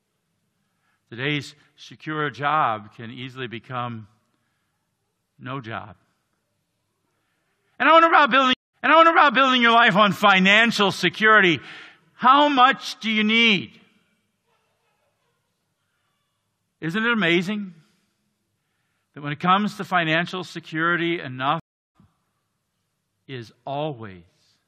Today's secure job can easily become no job. And I wonder about building your life on financial security. How much do you need? Isn't it amazing that when it comes to financial security, enough is always